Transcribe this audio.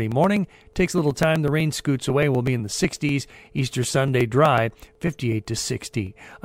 morning. Takes a little time. The rain scoots away. We'll be in the 60s. Easter Sunday dry, 58 to 60.